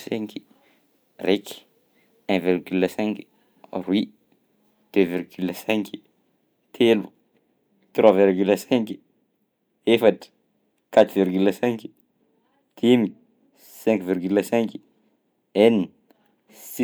cinq, raiky, un virgule cinq, roy, deux virgule cinq, telo, trois virgule cinq, efatra, quatre virgule cinq, dimy, cinq virgule cinq, enina, six